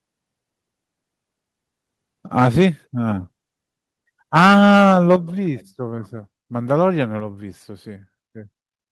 Ah, sì? Ah, Ah, l'ho visto, penso. Mandalorian l'ho visto, sì. Sì.